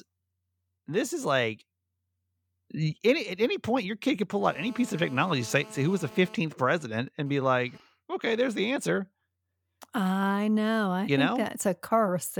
this is like any at any point your kid could pull out any piece of technology, say, say who was the fifteenth president, and be like, okay, there's the answer. I know. I you know that's a curse